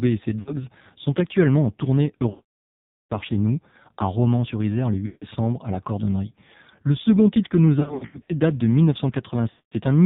et ses Dogs sont actuellement en tournée par chez nous, à Romans-sur-Isère le 8 décembre à la Cordonnerie. Le second titre que nous allons écouter date de 1987. C'est un